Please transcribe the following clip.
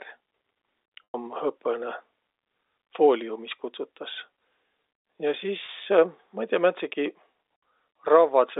um hõpõnõ, fooliumis kutsutas. Ja sis, ma'i tiiäq, määntsegiq ravvadsõq